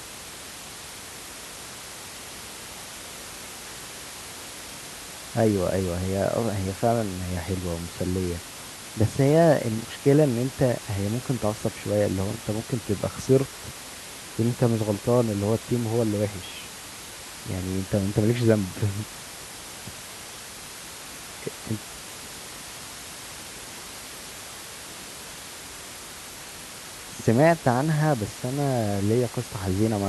ايوه ايوه هي اه هي فعلا هي حلوه ومسليه بس هي المشكله ان انت هي ممكن تعصب شويه اللي هو انت ممكن تبقى خسرت وانت مش غلطان اللي هو التيم هو اللي وحش يعني انت انت مالكش ذنب سمعت عنها بس انا ليا قصة حزينة